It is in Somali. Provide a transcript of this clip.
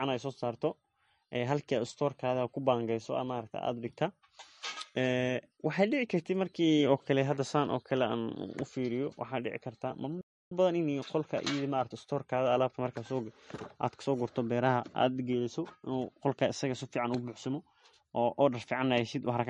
dici kartaain u haraa buxsubo oo becshida aa ka hesho marka sithas ayan u qexi karaa